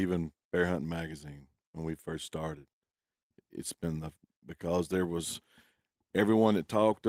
even Bear Hunting Magazine when we first started. It's been the because there was everyone that talked